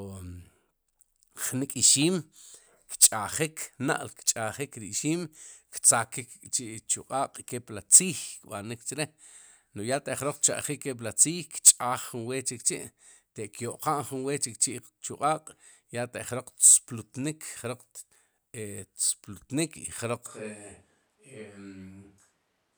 jnik'ixiim kch'ajik na'l kch'ajik ri ixiim ktzakiik k'chi'chu q'aaq' kepli tziiy kb'anik chre, nu'j ya taq jroq tcheq'jik kepli tziiy kch'aaj jun weet chikchi' tek'kyo'qa'n jun weet chichi'chu q'aaq' ya taq jroq tsplutnik, jroq e tsplutnik i jroq em